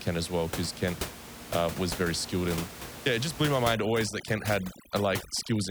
Ken as well, because Ken uh, was very skilled in. Yeah, it just blew my mind always that Kent had uh, like skills